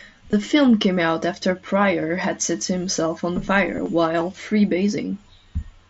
The film came out after Pryor had set himself on fire while freebasing.